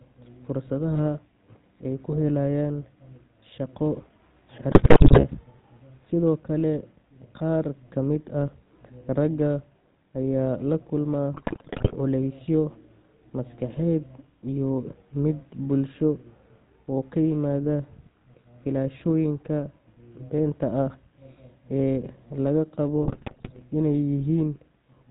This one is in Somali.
fursadaha ay ku helayaan shaqo xirfad leh. Sidoo kale, qaar ka mid ah ragga ayaa la kulma culeysyo maskaxeed iyo mid bulsho oo ka yimaada filashooyinka beenta ah ee laga qabo inay yihiin